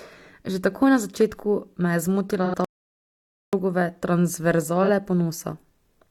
Že takoj na začetku me je zmotila Zlatorogove transverzale ponosa.